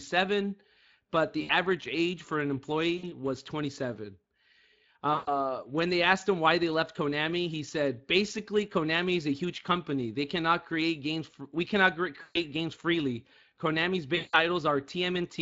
37, but the average age for an employee was 27. Uh, when they asked him why they left Konami, he said, "Basically, Konami is a huge company. They cannot create games. Fr- we cannot gr- create games freely. Konami's big titles are TMNT,